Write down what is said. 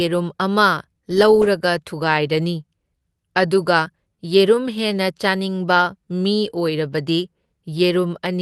ꯌꯦꯔꯨꯝ ꯑꯃ ꯂꯧꯔꯒ ꯊꯨꯒꯥꯏꯔꯅꯤ ꯑꯗꯨꯒ ꯌꯦꯔꯨꯝ ꯍꯦꯟꯅ ꯆꯥꯅꯤꯡꯕ ꯃꯤ ꯑꯣꯏꯔꯕꯗꯤ ꯌꯦꯔꯨꯝ ꯑꯅꯤ